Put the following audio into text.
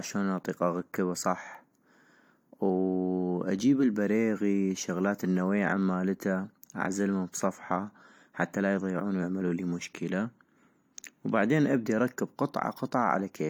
اشون اطيق اغكبا صح - واجيب البريغي، الشغلات النويعم مالتا، اعزلم بصفحة حتى لا يضيعون، ويعملولي مشكلة - وبعدين ابدي اركب قطعة قطعة على كيفي،